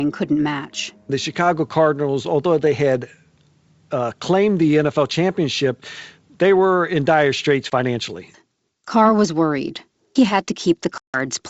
couldn't match. The Chicago Cardinals, although they had uh, claimed the NFL championship, they were in dire straits financially. Carr was worried. He had to keep the cards